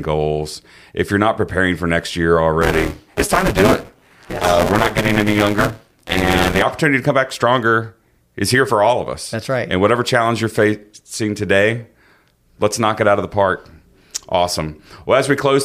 goals, if you're not preparing for next year already, it's time to do it. Yes. Uh, we're not getting any younger, and the opportunity to come back stronger is here for all of us. That's right. And whatever challenge you're facing today, let's knock it out of the park. Awesome. Well, as we close